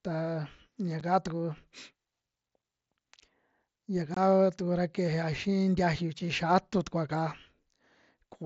ta yaka tuku yakava tuku ra kejea xii ntiayu chi xatu tukua'ka kuva